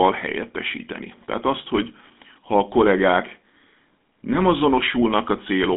helyettesíteni. Tehát azt, hogy ha a kollégák nem azonosulnak a célokkal,